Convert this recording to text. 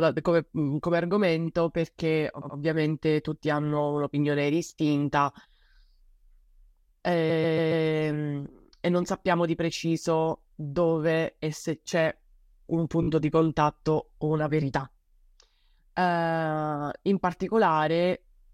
da... come, mhmm, come argomento perché ovviamente tutti hanno un'opinione distinta ehm, e non sappiamo di preciso dove e se c'è un punto di contatto o una verità. Eh, in particolare